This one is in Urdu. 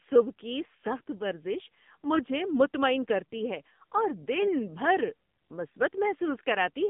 صبح کی سخت ورزش مجھے مطمئن کرتی ہے اور دن بھر مثبت محسوس کراتی